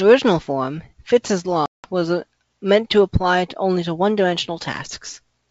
original form, Fitts's law is meant to apply only to one-dimensional tasks.